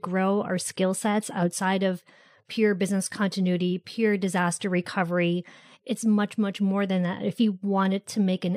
grow our skill sets outside of pure business continuity, pure disaster recovery. It's much, much more than that. If you wanted to make an